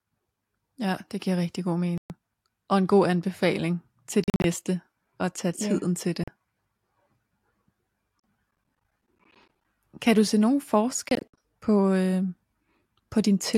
Ja, det giver rigtig god mening. Og en god anbefaling til de næste, at tage tiden ja. til det. Kan du se nogen forskel på, øh, på din